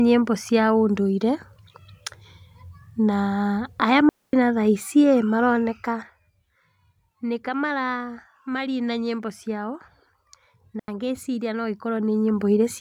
nyimbo cia ũndũire, na arĩa maraona thaa ici maroneka nĩka maraina nyĩmbo ciao na ngĩciria okorwa nĩ nyĩmbo iria